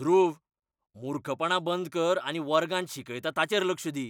ध्रुव, मुर्खपणां बंद कर आनी वर्गांत शिकयता ताचेर लक्ष दी!